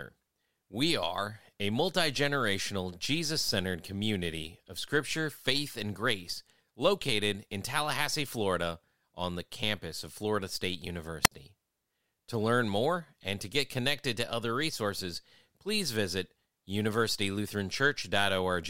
We are a multi generational, Jesus centered community of scripture, faith, and grace located in Tallahassee, Florida, on the campus of Florida State University. To learn more and to get connected to other resources, please visit universitylutheranchurch.org.